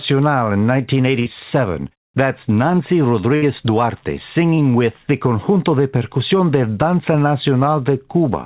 Nacional in 1987. That's Nancy Rodriguez Duarte singing with the Conjunto de Percusión de Danza Nacional de Cuba